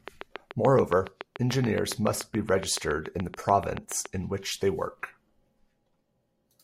Moreover, engineers must be registered in the province in which they work.